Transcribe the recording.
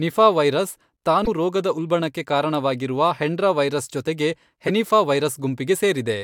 Nipah virus, ತಾನೂ ರೋಗದ ಉಲ್ಬಣಕ್ಕೆ ಕಾರಣವಾಗಿರುವ ಹೆಂಡ್ರಾ ವೈರಸ್ ಜೊತೆಗೆ ಹೆನಿಫಾವೈರಸ್ ಗುಂಪಿಗೆ ಸೇರಿದೆ.